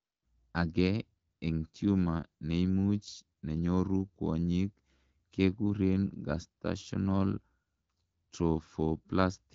agei en tumor neimuch nenyoru kwonyik kekuren gestational trophoblastic